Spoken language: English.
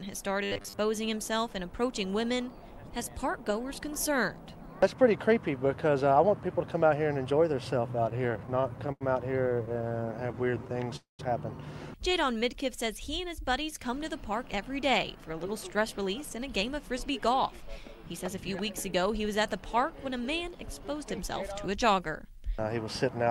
has started exposing himself and approaching women has parkgoers concerned. That's pretty creepy because uh, I want people to come out here and enjoy themselves out here, not come out here and have weird things happen. Jadon Midkiff says he and his buddies come to the park every day for a little stress release and a game of frisbee golf. He says a few weeks ago he was at the park when a man exposed himself to a jogger. Uh, he was sitting out